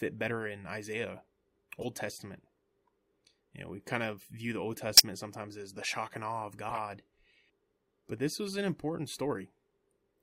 fit better in Isaiah, Old Testament. You know, we kind of view the Old Testament sometimes as the shock and awe of God. But this was an important story.